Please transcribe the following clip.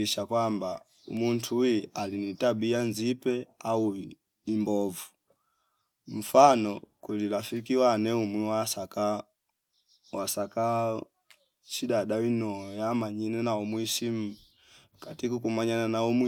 kwamba umuntu wi ali ni tabia zipe au imbovu, mfano kulila fiki wane umui wasaka wasaka chidada wino ya manyine nena umuishimu kati kukumanya nanae